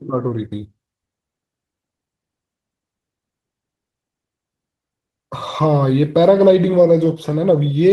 start हो रही थी हाँ ये पैराग्लाइडिंग वाला जो ऑप्शन है ना ये